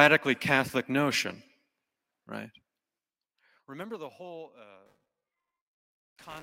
radically Catholic notion, right? Remember the whole uh,